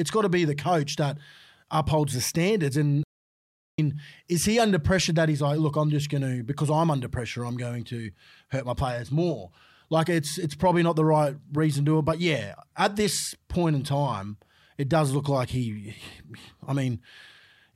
It's got to be the coach that upholds the standards. And mean, is he under pressure that he's like, look, I'm just going to because I'm under pressure, I'm going to hurt my players more. Like it's it's probably not the right reason to do it. But yeah, at this point in time, it does look like he. I mean,